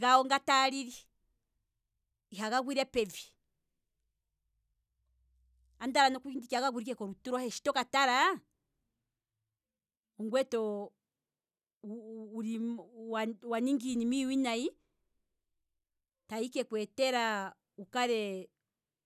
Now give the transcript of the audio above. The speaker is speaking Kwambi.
gawo nga taalili ihaga gwile pevi, andaala nokuli nditye aga gwile ike kolutu lohe, shi toka tala, ongweye to, wuli wa waninga iinima iiwinayi tayi keku etela wukale